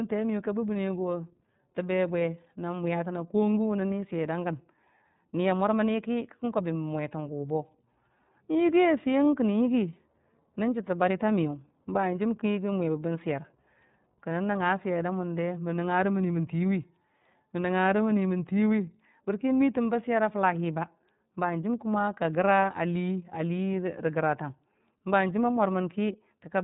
temiyʊ ka bəbəbne go təbe nan mwiyatəna kogən wʊne swer dangən gən nən mwarmən ki kən kabi mwe dagi bo gəgi a seiyən kənən yəgi na chətə bari ta miyən kən yəgi mwe bəmən swer ənn nəngnga swer da mʊnde mən nəng ngare məni mənti wi, bərki mitən bə swer a fula hi ba bam hanjim kʊma ka gəra a Li a Li ngare tam mwarmənki ka